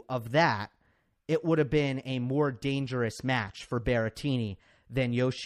of that, it would have been a more dangerous match for Berrettini than